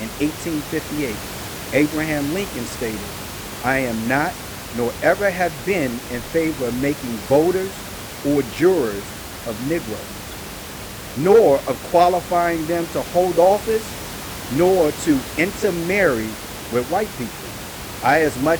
in 1858, Abraham Lincoln stated, I am not nor ever have been in favor of making voters or jurors of Negroes, nor of qualifying them to hold office, nor to intermarry with white people. I, as much